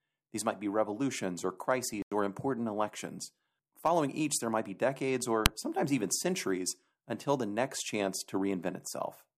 These might be revolutions or crises or important elections. Following each, there might be decades or sometimes even centuries until the next chance to reinvent itself.